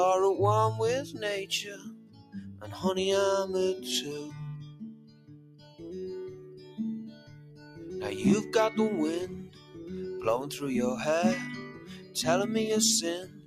you're at one with nature, and honey, I'm a two. Now you've got the wind blowing through your hair, telling me your sins